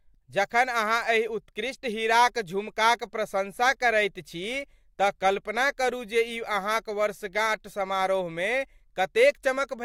जखन अहाँ एहि उत्कृष्ट हीराक झुमकाक प्रशंसा करैत छी तऽ कल्पना करू जे ई अहाँक वर्षगाँठ समारोहमे कतेक चमक